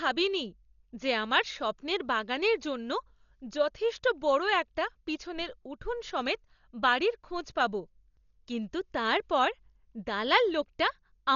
ভাবিনি যে আমার স্বপ্নের বাগানের জন্য যথেষ্ট বড় একটা পিছনের উঠোন সমেত বাড়ির খোঁজ পাব, কিন্তু তারপর দালাল লোকটা